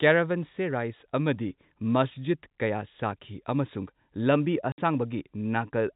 caravanserai ꯑꯃꯗꯤ ꯃꯁꯖꯤꯗ ꯀꯌꯥ ꯁꯥꯈꯤ ꯑꯃꯁꯨꯡ ꯂꯝꯕꯤ ꯑꯁꯥꯡꯕꯒꯤ ꯅꯥꯀꯜ